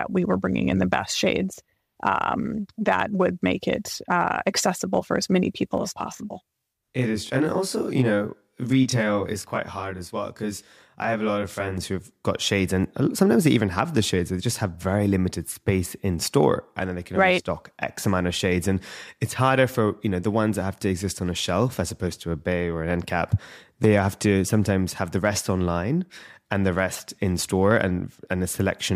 that we were bringing in the best shades um, that would make it uh, accessible for as many people as possible. It is. And also, you know, retail is quite hard as well because I have a lot of friends who've got shades, and sometimes they even have the shades. They just have very limited space in store, and then they can only right. stock X amount of shades. And it's harder for you know the ones that have to exist on a shelf as opposed to a bay or an end cap. They have to sometimes have the rest online, and the rest in store and and a selection